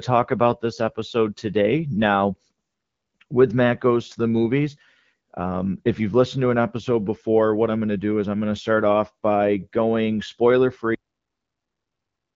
talk about this episode today now with matt goes to the movies um, if you've listened to an episode before what i'm going to do is i'm going to start off by going spoiler free